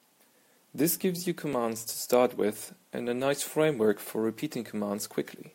This gives you commands to start with and a nice framework for repeating commands quickly.